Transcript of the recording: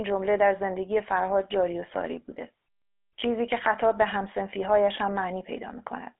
جمله در زندگی فرهاد جاری و ساری بوده چیزی که خطاب به همسنفیهایش هم معنی پیدا می کند.